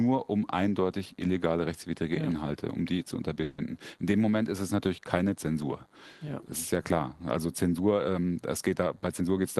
nur um eindeutig illegale rechtswidrige ja. Inhalte, um die zu unterbinden. In dem Moment ist es natürlich keine Zensur. Ja. Das ist ja klar. Also Zensur, ähm, es geht da, bei Zensur geht es